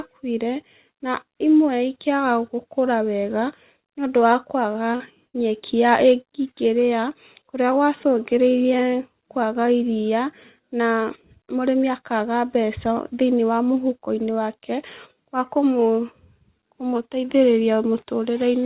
nĩmakuire, na imwe ikĩaga gũkũra wega nĩũndũ wa kwaga nyeki i ĩngĩrĩo, kũrĩa gwacũngĩrĩirie kwaga iria, na, mũrĩmi akaga mbeca thĩ-inĩ wa mũhuko-inĩ wake wakũmũ, kũmũteithĩrĩria mũtũrĩre-inĩ